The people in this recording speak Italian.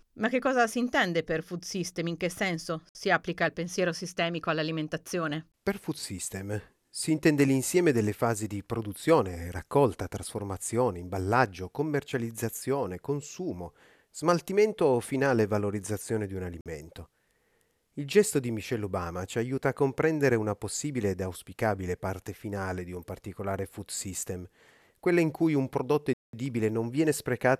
Ma che cosa si intende per food system? In che senso si applica il pensiero sistemico all'alimentazione? Per food system si intende l'insieme delle fasi di produzione, raccolta, trasformazione, imballaggio, commercializzazione, consumo, smaltimento o finale valorizzazione di un alimento. Il gesto di Michelle Obama ci aiuta a comprendere una possibile ed auspicabile parte finale di un particolare food system, quella in cui un prodotto edibile non viene sprecato